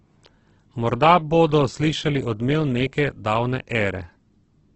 Morda bodo slišali odmev neke davne ere.